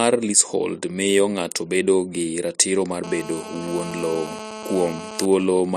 mar leasehold miyo ng’ato bedo gi ratiro mar bedo wuon lowo kuom thuolo